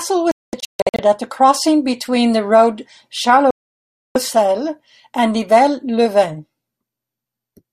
castle was situated at the crossing between the road Charleroi-Bruxelles and Nivelles-Leuven.